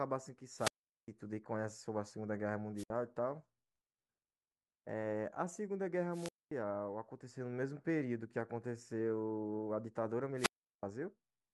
cabo assim que sabe, tu de- conhece sobre a Segunda Guerra Mundial e tal. É, a Segunda Guerra Mundial aconteceu no mesmo período que aconteceu a ditadura Brasil.